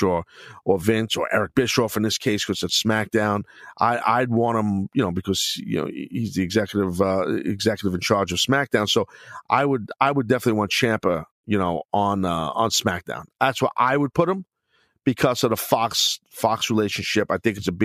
or or Vince or Eric Bischoff in this case, because it's SmackDown. I, I'd want him, you know, because you know he's the executive uh, executive in charge of SmackDown. So I would I would definitely want Ciampa, you know, on uh, on SmackDown. That's where I would put him because of the Fox Fox relationship. I think it's a big